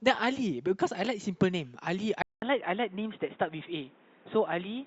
then Ali because I like simple names Ali and then I like I like names that start with A so Ali